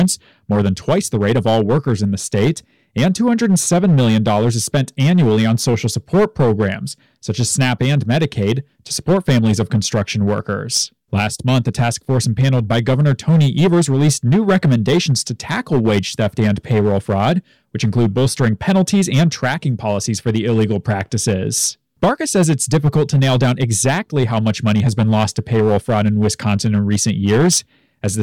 more than twice the rate of all workers in the state. And $207 million is spent annually on social support programs, such as SNAP and Medicaid, to support families of construction workers. Last month, a task force impaneled by Governor Tony Evers released new recommendations to tackle wage theft and payroll fraud, which include bolstering penalties and tracking policies for the illegal practices. Barca says it's difficult to nail down exactly how much money has been lost to payroll fraud in Wisconsin in recent years. As the